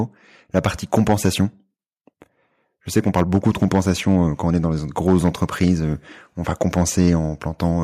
la partie compensation. Je sais qu'on parle beaucoup de compensation euh, quand on est dans les grosses entreprises, on va compenser en plantant